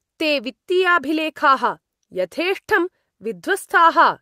ते वित्तीयाभिलेखाः यथेष्टं विध्वस्ताः